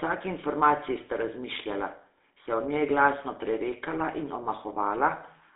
vsaki informaciji sta razmišljala, se o njej glasno prerekala in omahovala,